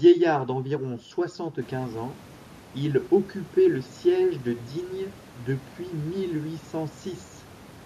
vieillard d'environ soixante-quinze ans, il occupait le siège de Digne depuis mille huit cent six.